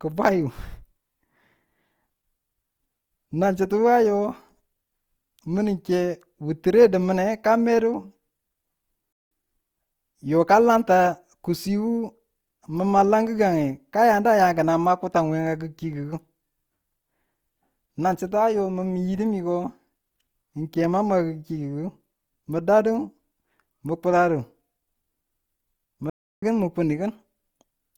ki̱ bwayi nan chitu a yo min ng ke wutire a di mine ka medu yo ka lanta kushi wu min ma lan gi̱gang nge, ka ya kin a ma a kikuku na chitu a yo min miyidu ko ng ke ma ma kikuku mi dadu mi kuradu mudadikin mi kuni kin.